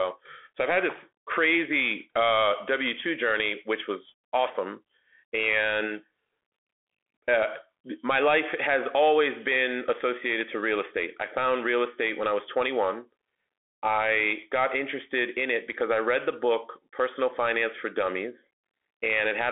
well. So I've had this crazy uh, W 2 journey, which was awesome. And uh, my life has always been associated to real estate. I found real estate when I was 21. I got interested in it because I read the book Personal Finance for Dummies, and it had